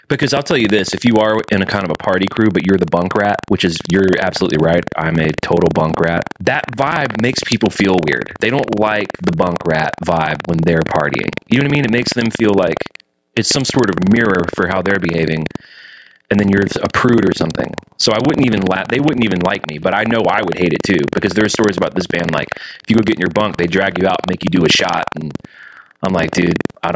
because I'll tell you this: if you are in a kind of a party crew, but you're the bunk rat, which is you're absolutely right. I'm a total bunk rat. That vibe makes people feel weird. They don't like the bunk rat vibe when they're partying. You know what I mean? It makes them feel like it's some sort of mirror for how they're behaving, and then you're a prude or something. So I wouldn't even la- they wouldn't even like me, but I know I would hate it too because there are stories about this band like if you go get in your bunk, they drag you out, make you do a shot, and I'm like, dude, I